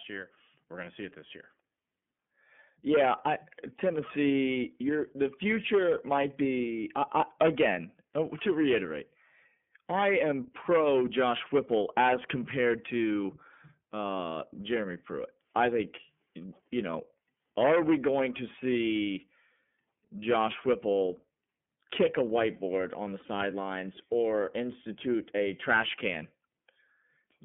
year. We're going to see it this year. Yeah, I, Tennessee, your the future might be I, I, again uh, to reiterate. I am pro Josh Whipple as compared to uh, Jeremy Pruitt. I think you know, are we going to see Josh Whipple kick a whiteboard on the sidelines or institute a trash can